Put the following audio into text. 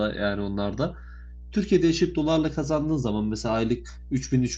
yani onlar da. Türkiye'de yaşayıp dolarla kazandığın zaman mesela aylık 3000-3500